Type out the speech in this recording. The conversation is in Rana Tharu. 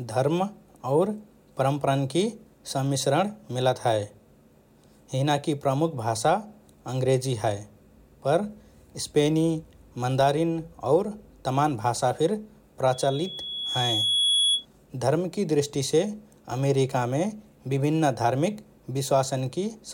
धर्म और परम्परान्कि समिश्रण मिलत हए । हिनाकि प्रमुख भाषा अंग्रेजी हए पर स्पेनी, मन्दारिन और तमान् भाषा फिर प्रचलित हएँ । धर्मकि दृष्टिसे, अमेरिकामे विभिन्न धार्मिक विश्वासन्कि